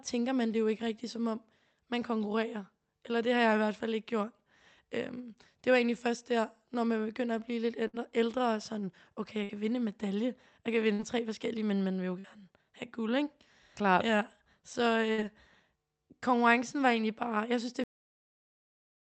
tænker man det jo ikke rigtigt, som om man konkurrerer. Eller det har jeg i hvert fald ikke gjort. Øhm, det var egentlig først der, når man begynder at blive lidt ældre, ældre og sådan, okay, jeg kan vinde en medalje, jeg kan vinde tre forskellige, men man vil jo gerne have guld, ikke? Klart. Ja, så øh, konkurrencen var egentlig bare, jeg synes, det